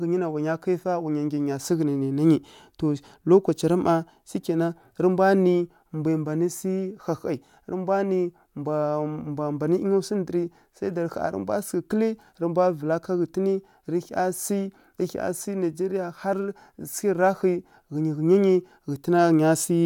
ghǝnyi na wa nya kai fá wa nya nggyi nǝ nya sǝ ghǝna nai na nyi. To lokocara mma, shikaina rǝ mbwa nǝ mbwai mban sǝ hahai, rǝ mbwa nǝ mbwa mbwa mban ˈyinga swi ndǝrǝ sai da ƙha rǝ mbwa sǝghǝ kǝlǝ rǝ mbwa vǝla ká ghǝtǝnǝ, rǝ hya sǝ, rǝ hya sǝ nigeria har sǝghǝrǝ raghǝ, ghǝnyi ghǝnya nyi ghǝtǝna ghǝnya sǝ